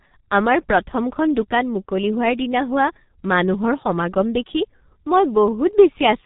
আমাৰ প্ৰথমখন দোকান মুকলি হোৱাৰ দিনা হোৱা মানুহৰ সমাগম দেখি মই বহুত বেছি